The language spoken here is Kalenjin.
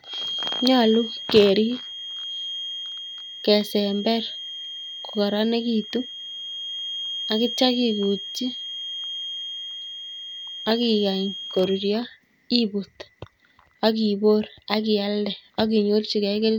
Nyolu kerib, kesember kokaranikitu akitcha kikutchi akiyai koruryo,, ibut, akibor akialde akinyorchigei